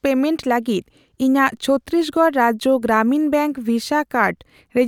payment ᱞᱟᱹᱜᱤᱫ ᱤᱧᱟᱜ Chhattisgarh Rajya Gramin bank Visa card